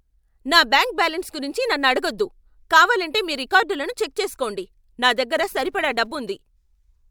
నా bank balance గురించి నన్ను అడగొద్దు. కావాలంటే మీ రికార్డులను చెక్ చేసుకోండి. నా దగ్గర సరిపడా డబ్బుంది.